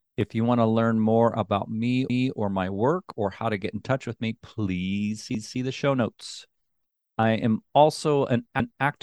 If you want to learn more about me or my work or how to get in touch with me, please see the show notes. I am also an active